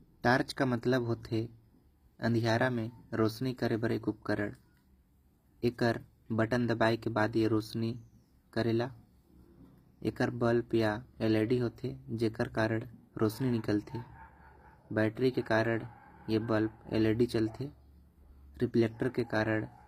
टॉर्च के मतलब होते अंधियारा म रोशनी करे। के उपकरण एकर बटन दबाई के बाद ए रोशनी करे। ल एकर बल्प या एलइडी होते एकर कारण रोशनी निकलते। बैटरी के कारण ए बल्ब एलइडी जलते रिफैक्ट के करना।